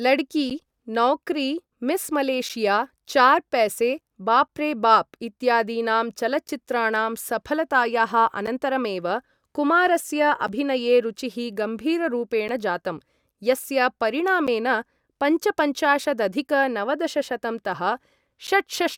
लडकी, Naukri, Miss Malaysia, Char Paise, Baap Re Baap इत्यादीनां चलच्चित्राणां सफलतायाः अनन्तरमेव कुमारस्य अभिनये रुचिः गम्भीररूपेण जातं, यस्य परिणामेन पञ्चपञ्चाशदधिक नवदशशतं तः षट्षष्ट्यधिक